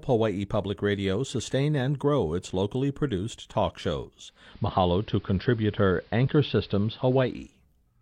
Hawaii Public Radio sustain and grow its locally produced talk shows. Mahalo to contributor Anchor Systems Hawaii.